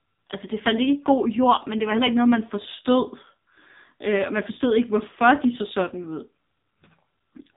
altså det faldt ikke i god jord, men det var heller ikke noget, man forstod. Øh, og man forstod ikke, hvorfor de så sådan ud.